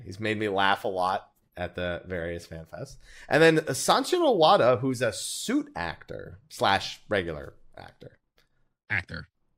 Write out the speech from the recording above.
He's made me laugh a lot at the various fan fests. And then Sanchiro Wada, who's a suit actor slash regular actor. Actor.